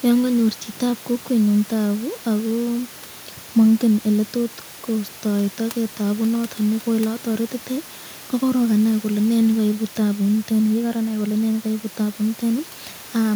Yon kanyor chitab kokwenyun tabu ako mangen eletot kostaitaken tabu nondon ii, ko elatoretite ko korong anai ale nee ni kaibu tabu nondon ak yeitya achenge ortinwet chetot atareten inendet ,yekarotoret inendet